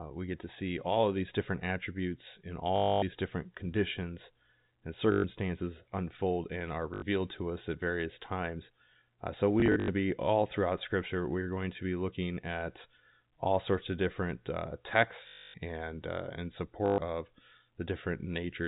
we get to see all of these different attributes and all these different conditions and circumstances unfold and are revealed to us at various times. Uh, so, we are going to be all throughout Scripture, we're going to be looking at all sorts of different texts and in support of the different natures